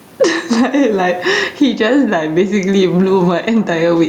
like he just like basically blew my entire